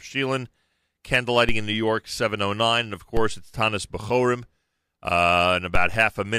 Tavshilin. Candlelighting in New York, 709. And, of course, it's Tanis Bechorim. Uh, in about half a